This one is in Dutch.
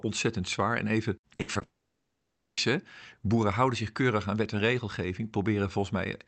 ontzettend zwaar. En even, ik verwijt Hè. Boeren houden zich keurig aan wet en regelgeving, proberen volgens mij